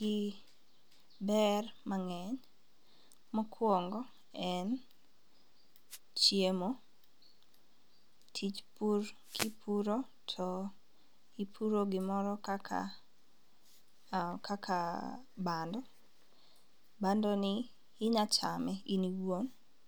ber mang'eny mokwongo en chiemo. Tich bur kipuro to ipuro gimoro kaka kaka bando, bando ni inya chame in iwuon